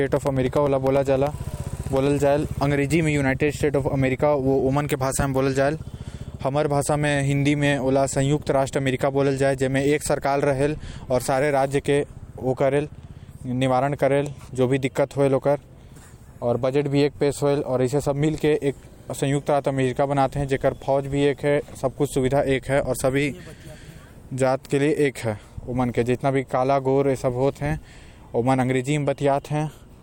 स्टेट्स बेनिस हे आऊ साथ ही म विकास भी बहुत अव्वल हे ओकर।